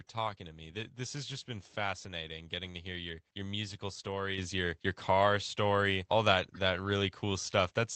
talking to me. This has just been fascinating getting to hear your your musical stories, your your car story, all that that really cool stuff. That's